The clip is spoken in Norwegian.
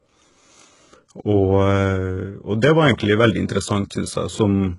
og Og det var egentlig veldig interessant, synes jeg, som...